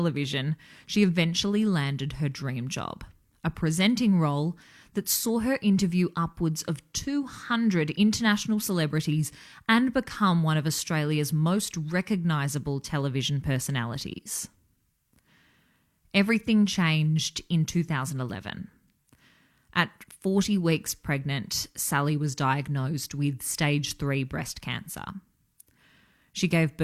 television, she eventually landed her dream job a presenting role that saw her interview upwards of 200 international celebrities and become one of Australia's most recognisable television personalities. Everything changed in 2011. At 40 weeks pregnant, Sally was diagnosed with stage 3 breast cancer. She gave